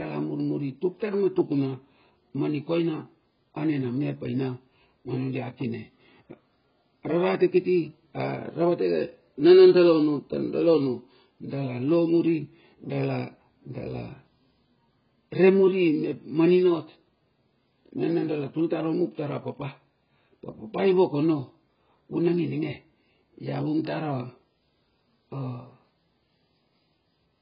dala murmuri, tuk tar matukuna ani koina anina me ap aina manudia kine. Ararate kiti aravate nana dala ono tar dala ono, dala lo muri, dala remuri mep manina ot, nana dala tul tar omup tara papa. Ap papa i wok ono, vunang ininge ia vung tar,